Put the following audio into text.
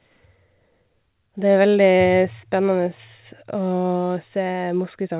Det er veldig spennende å se moskusene.